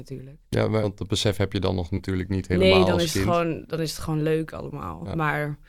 natuurlijk. Ja, maar, want dat besef heb je dan nog natuurlijk niet helemaal. Nee, dan, is, Het gewoon, dan is het gewoon leuk allemaal. Maar